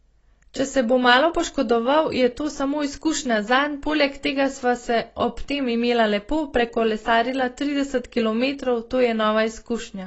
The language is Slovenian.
Če se bo malo poškodoval, je to samo izkušnja zanj, poleg tega sva se ob tem imela lepo, prekolesarila trideset kilometrov, to je nova izkušnja.